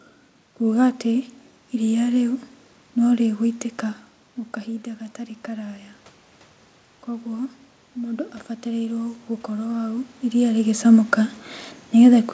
Kuga atĩ iriya rĩu norĩgũitĩka kahinda gatarĩ kũraya. Koguo mũndũ abatairwo gũkorwo hau iriya rĩgĩcamũka nĩgetha kwĩ